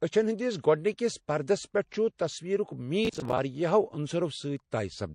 اچھن ہندِس گوڈنِكس پردس پیٹھ چھ تصویٖرک میٖژ واریاہو عُنصَرو سٕتۍ تے